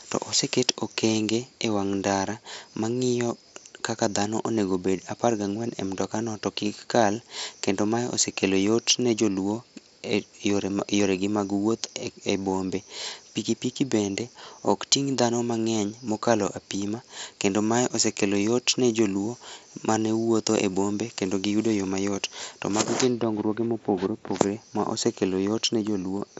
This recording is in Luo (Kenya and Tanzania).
to oseket okenge e wang' ndara, mang'iyo kaka dhano onego obed apar gang'wen e mtoka no to kik kal. Kendo mae osekelo yot ne joluo e yoregi ma yoregi mag wuoth e bombe. pikipiki bende ok ting' dhano mang'eny mokalo apima, kendo mae osekelo yot ne joluo mane wuotho e bombe kendo giyudo yo mayot. To mago gin dongruoge mopogore opogre ma osekelo yot ne joluo e